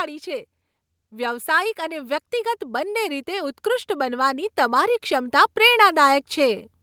છે. વ્યવસાયિક અને વ્યક્તિગત બંને રીતે ઉત્કૃષ્ટ બનવાની તમારી ક્ષમતા પ્રેરણાદાયક છે.